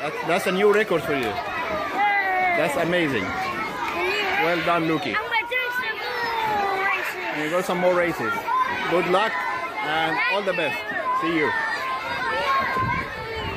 That's, that's a new record for you. Uh, that's amazing. Well done, Luki. I'm going to do some more races. And you got some more races. Good luck and all the best. See you.